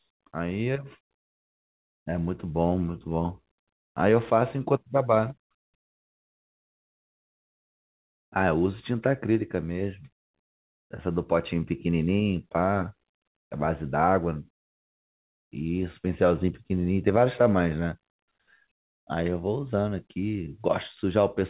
Aí é é muito bom, muito bom. Aí eu faço enquanto trabalho. Ah, eu uso tinta acrílica mesmo. Essa do potinho pequenininho, pá, a base d'água. Isso, pincelzinho pequenininho. Tem vários tamanhos, né? Aí eu vou usando aqui. Gosto de sujar o